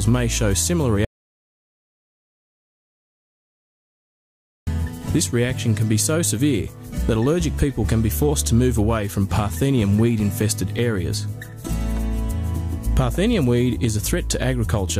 may show similar reactions This reaction can be so severe that allergic people can be forced to move away from Parthenium weed infested areas. Parthenium weed is a threat to agriculture